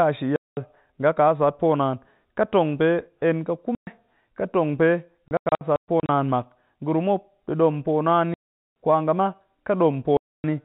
shi nga ka sat poo naan, katong pee enka kume ka tong pee nga ka sat poo naan mak, ngurum mop ɗi ɗom poo naan kwa nga ma kaɗom poo ni,